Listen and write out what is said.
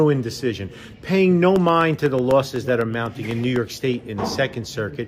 decision, paying no mind to the losses that are mounting in New York State in the Second Circuit.